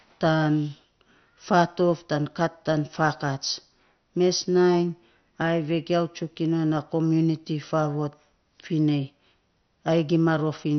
tan fatouf tan kat tan faakats, mes nainy ai vegiau tsuk iny non a komuniti faavot, finei, ai gima rof iny